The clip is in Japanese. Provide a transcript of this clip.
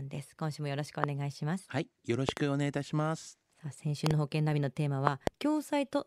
んです。今週もよろしくお願いします。はい、よろしくお願いいたします。さあ、先週の保険ナビのテーマは、共済と